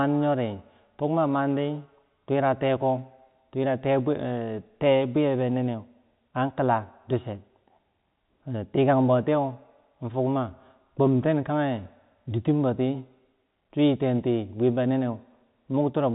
inmani yoh ri, fukma mandi tulakeko turak ter her tai bwe bineneu an kila, ducher ola tikang botiyew, kwamten kageh jutimboti swertenti bwi beneneu, muktiromwe